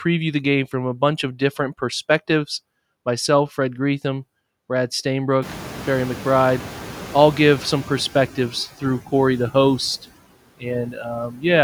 preview the game from a bunch of different perspectives. Myself, Fred Greetham, Brad Stainbrook, Barry McBride. I'll give some perspectives through Corey, the host, and um, yeah,